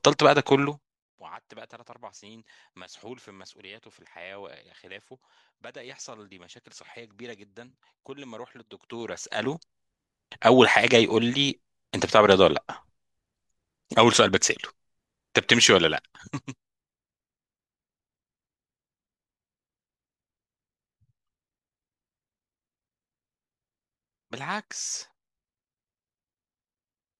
بطلت بقى ده كله وقعدت بقى 3 4 سنين مسحول في مسؤولياته في الحياه وخلافه بدا يحصل لي مشاكل صحيه كبيره جدا كل ما اروح للدكتور اساله اول حاجه يقول لي انت بتلعب رياضه ولا لا اول سؤال بتساله انت بتمشي ولا لا بالعكس